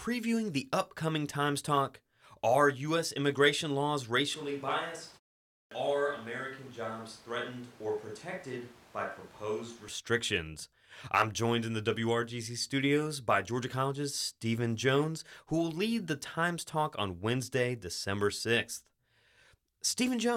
previewing the upcoming Times Talk Are U.S. immigration laws racially biased? are American jobs threatened or protected by proposed restrictions? I'm joined in the WRGC studios by Georgia College's Steven Jones, who will lead the Times Talk on Wednesday, December 6th. Steven